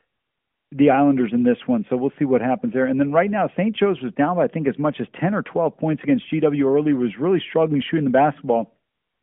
the Islanders in this one. So we'll see what happens there. And then right now, St. Joe's was down by, I think, as much as 10 or 12 points against GW early, was really struggling shooting the basketball.